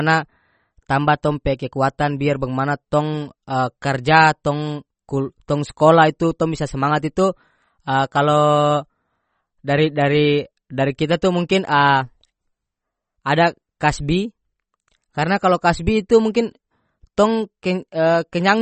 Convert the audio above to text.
tamba tong pe kekuatan biar bagimana tong karja tong kul tong skolah itu tong bisa semangat itu kalo dari dari- dari kita tu mungkin ada kasbi karena kalo kasbi itu mungkin tong keny kenyangnya-